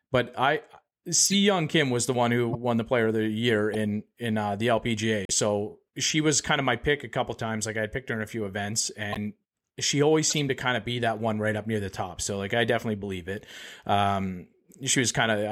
but I Sei Young Kim was the one who won the Player of the Year in in uh, the LPGA. So she was kind of my pick a couple times. Like I picked her in a few events, and she always seemed to kind of be that one right up near the top. So like I definitely believe it. Um, she was kind of